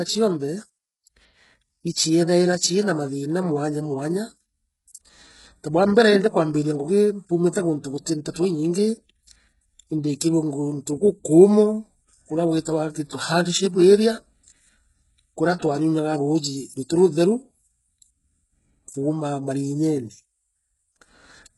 cionthe, ichieethaira chiina mathiina mwanya mwanya. Ta bwa mberende kwaambiria ngugi mpumite guuntu guti nteto iinyinge, indaikirue guontu guukumu, kura kwitawa into ‘hardship area’ kura twanyunyaga rauji ruti rutheru, kuuma marinyene.